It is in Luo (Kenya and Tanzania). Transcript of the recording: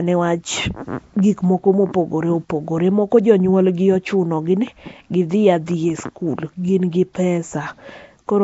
newach gik moko ma opogore opogore. Moko jonyuol gi ochuno gi ni gidhi adhiya e skul. Gin gi pesa. Koro